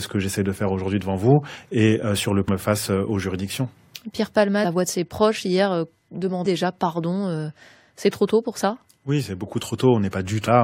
ce que j'essaie de faire aujourd'hui devant vous, et sur le face aux juridictions. Pierre Palmade, la voix de ses proches, hier, demandait déjà pardon c'est trop tôt pour ça oui, c'est beaucoup trop tôt. On n'est pas du tout tempo-là.